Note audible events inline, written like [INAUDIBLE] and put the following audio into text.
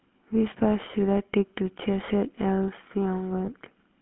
which bus should I take to Chesed El [UNINTELLIGIBLE]